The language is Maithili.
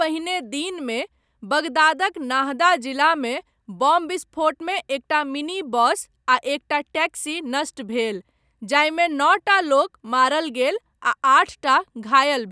पहिने दिनमे, बगदादक नाहदा जिलामे बम विस्फोटमे एकटा मिनी बस आ एकटा टैक्सी नष्ट भेल, जाहिमे नौटा लोक मारल गेल आ आठटा घायल